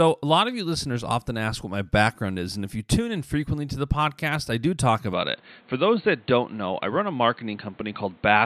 So, a lot of you listeners often ask what my background is, and if you tune in frequently to the podcast, I do talk about it. For those that don't know, I run a marketing company called Bash